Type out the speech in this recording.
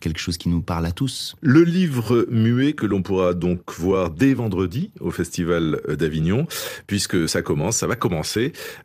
quelque chose qui nous parle à tous. Le livre muet que l'on pourra donc voir dès vendredi au Festival d'Avignon, puisque ça commence, ça va commencer.